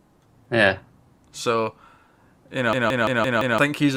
Yeah. So you know, think he's